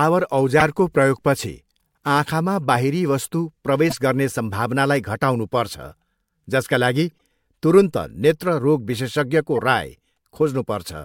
Power औजारको प्रयोगपछि आँखामा बाहिरी वस्तु प्रवेश गर्ने सम्भावनालाई घटाउनुपर्छ, जसका लागि तुरुन्त नेत्र रोग विशेषज्ञको राय खोज्नुपर्छ।